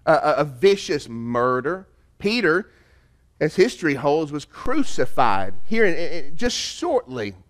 a, a, a vicious murder. Peter, as history holds, was crucified. Here, just shortly